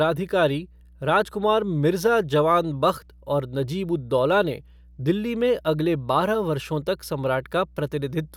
उत्तराधिकारी, राजकुमार मिर्ज़ा जवान बख़्त और नजीब उल दौला ने दिल्ली में अगले बारह वर्षों तक सम्राट का प्रतिनिधित्व